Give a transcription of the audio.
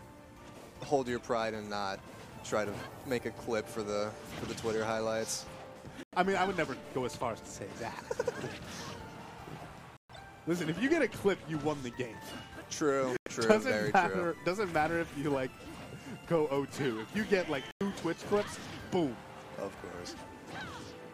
hold your pride and not try to make a clip for the for the Twitter highlights. I mean, I would never go as far as to say that. Listen, if you get a clip, you won the game. True, true, doesn't very matter, true. Doesn't matter if you like 0 02. If you get like two Twitch clips, boom. Of course.